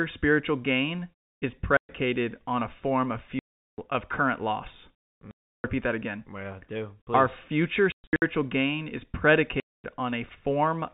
spiritual gain is predicated on a form of future of current loss. Mm. repeat that again. Yeah, do. Please. Our future spiritual gain is predicated on a form